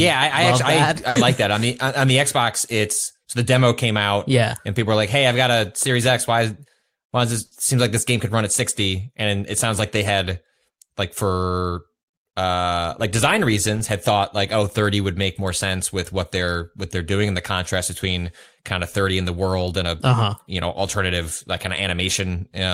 yeah, I, I actually I, I, like that on the on the Xbox. It's so the demo came out. Yeah. And people were like, hey, I've got a Series X. Why why does this? Seems like this game could run at 60. And it sounds like they had, like, for uh like design reasons had thought like oh 30 would make more sense with what they're what they're doing and the contrast between kind of 30 in the world and a uh-huh. you know alternative like kind of animation um